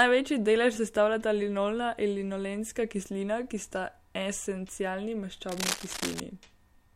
Največji delež sestavljata linolna in linolenska kislina, ki sta esencialni maščobni kislini.